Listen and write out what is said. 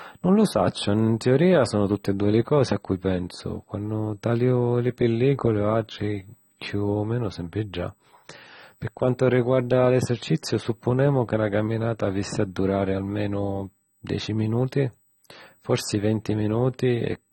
Nun lu sacciu. 'N tiurìa sunnu tutti dui li cosi, a cui pensu quannu taliu li pillìculi o àutri cchiù o menu sempri ddà. Pi quantu riguarda l'eserciziu, supponemu ca na caminata avissi a durari almenu deci minuti forsi venti minuti e